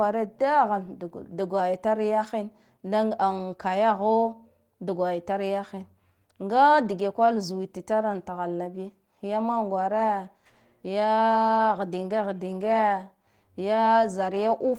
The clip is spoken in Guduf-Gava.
dahan dugwaya tar yahin a kayaha dagwai tar yahin, nga dugwai kwal zuwi tsitare thak na bi ya mangware ya hdinga hdinge ya zarya ufa